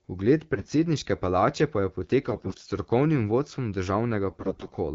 Ogled predsedniške palače pa je potekal pod strokovnim vodstvom državnega protokola.